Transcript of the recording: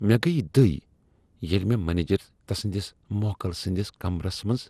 مےٚ گٔیہ دٕے ییٚلہ مےٚ مینجر تسندس موکل سٕندس کمرس منٛز